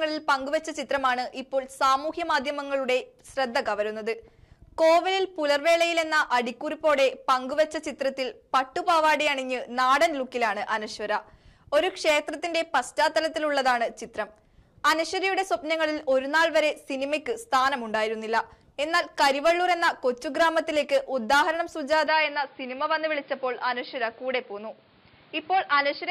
പങ്കുവച്ച ചിത്രമാണ് ഇപ്പോൾ സാമൂഹ്യ മാധ്യമങ്ങളുടെ ശ്രദ്ധ കവരുന്നത് കോവിലിൽ പുലർവേളയിൽ എന്ന അടിക്കുറിപ്പോടെ പങ്കുവച്ച ചിത്രത്തിൽ പട്ടുപാവാടി അണിഞ്ഞ് നാടൻ ലുക്കിലാണ് അനശ്വര ഒരു ക്ഷേത്രത്തിന്റെ പശ്ചാത്തലത്തിലുള്ളതാണ് ചിത്രം അനശ്വരയുടെ സ്വപ്നങ്ങളിൽ ഒരുനാൾ വരെ സിനിമയ്ക്ക് സ്ഥാനമുണ്ടായിരുന്നില്ല എന്നാൽ കരിവള്ളൂർ എന്ന കൊച്ചുഗ്രാമത്തിലേക്ക് ഉദാഹരണം സുജാത എന്ന സിനിമ വന്ന് വിളിച്ചപ്പോൾ അനശ്വര കൂടെ പോന്നു ഇപ്പോൾ അനശ്വര